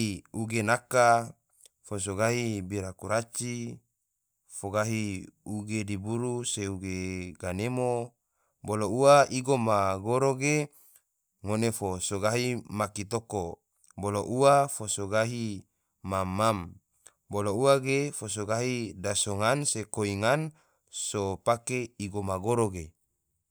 ugge naka, fo so gahi bira kuraci, fo gahi uge diburu, se uge ganemo, bolo ua igo ma goro ge ngone fo so gahi magi toko, bolo ua fo so gahi mam-mam, bolo ua ge fo so daso ngan, se koi ngan, so pake igo ma goro ge.